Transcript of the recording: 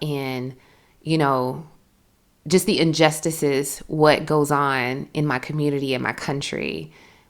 in, you know, just the injustices, what goes on in my community, and my country,